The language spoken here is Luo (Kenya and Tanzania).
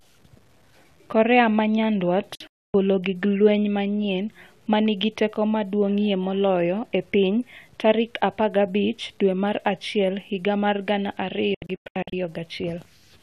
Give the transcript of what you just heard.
Korea ma Nyanduat ogolo gig lweny manyien 'ma nigi teko maduong'ie moloyo e piny' tarik 15 dwe mar achiel higa mar 2021